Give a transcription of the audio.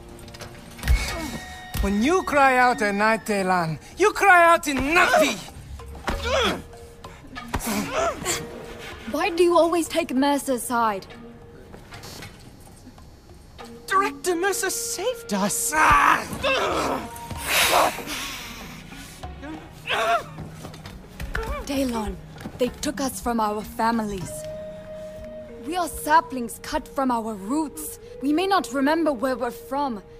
When you cry out at night, Telan, you cry out in Na'vi! Why do you always take Mercer's side? Director Mercer saved us! Daylon, they took us from our families. We are saplings cut from our roots. We may not remember where we're from,